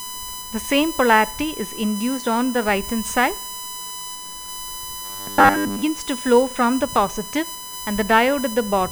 The same polarity is induced on the right hand side. The current begins to flow from the positive and the diode at the